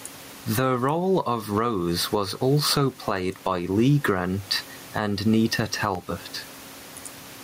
The role of Rose was also played by Lee Grant and Nita Talbot.